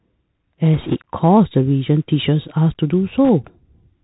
as its core the religion teaches us to do sore